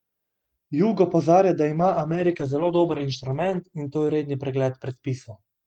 Jug opozarja, da ima Amerika zelo dober inštrument, in to je redni pregled predpisov.